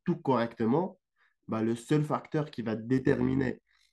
tout correctement, bah, le seul facteur qui va déterminer